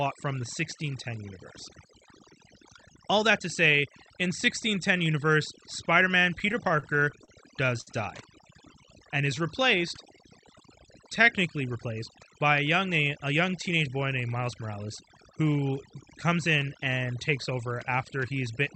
lot from the 1610 universe. All that to say, in 1610 universe, Spider-Man Peter Parker does die and is replaced technically replaced by a young a young teenage boy named Miles Morales who comes in and takes over after he is bitten